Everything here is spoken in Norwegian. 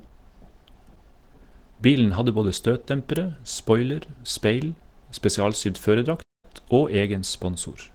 Bilen hadde både støtdempere, spoiler, speil, spesialsydd førerdrakt og egen sponsor.